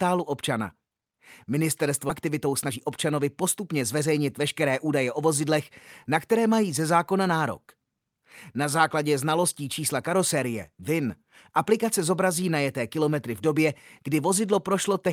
občana – Ministerstvo aktivitou snaží občanovi postupně zveřejnit veškeré údaje o vozidlech, na které mají ze zákona nárok. Na základě znalostí čísla karoserie, VIN, aplikace zobrazí najeté kilometry v době, kdy vozidlo prošlo